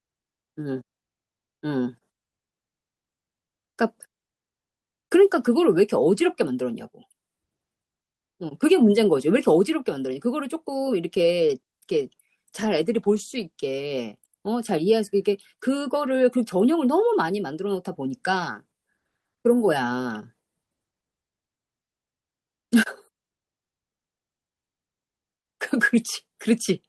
음, 음. 그러니까, 그러니까 그거를 왜 이렇게 어지럽게 만들었냐고. 어, 그게 문제인 거죠. 왜 이렇게 어지럽게 만들었냐. 그거를 조금 이렇게, 이렇게 잘 애들이 볼 수 있게, 어, 잘 이해할 수 있게, 그거를, 그 전형을 너무 많이 만들어 놓다 보니까 그런 거야. 그, 그렇지, 그렇지.